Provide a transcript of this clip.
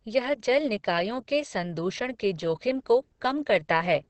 यह जल निकायों के संदूषण के जोख़िम को कम करता है।